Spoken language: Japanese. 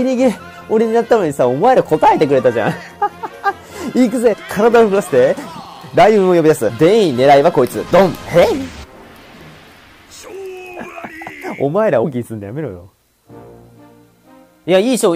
逃げ俺になったのにさお前ら答えてくれたじゃん 行くぜ体を動かして雷雲を呼び出すデイン狙いはこいつドンへい お前ら期にすんのやめろよいやいい勝負